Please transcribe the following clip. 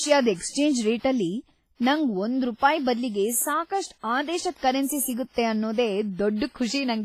Exchange ರೇಟಲ್ಲಿ ನಂಗ್ ಒಂದ್ರೂಪಾಯ್ ಬದ್ಲಿಗೆ ಸಾಕಷ್ಟ್‌ ಆ ದೇಶದ್‌ ಕರೆನ್ಸಿ ಸಿಗುತ್ತೆ ಅನ್ನೋದೇ ದೊಡ್ಡ್ ಖುಷಿ ನಂಗೆ.